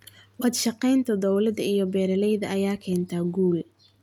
Wadashaqeynta dowladda iyo beeraleyda ayaa keenta guul.